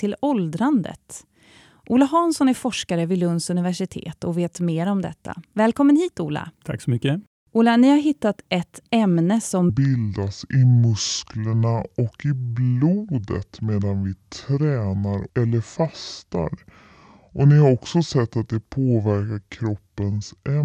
åldrandet. Ola Hansson är forskare vid Lunds universitet och vet mer om detta. Välkommen hit Ola! Tack så mycket! Ola, ni har hittat ett ämne som bildas i musklerna och i blodet medan vi tränar eller fastar. Och Ni har också sett att det påverkar kroppens